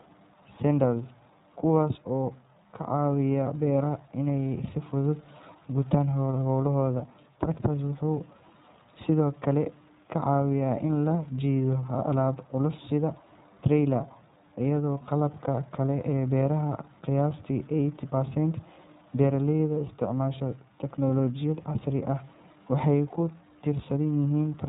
seeders kuwaas oo ka caawiya beeralayda inay si hufan u gutaan hawlahooda. Tractor wuxuu sidoo kale ka caawiyaa in la jiido alaabta culus sida trailers iyo qalabka kale ee beeraha. Qiyaastii eighty percent beeralayda isticmaala tiknoolajiyada casriga ah waxay ku tiirsan yihiin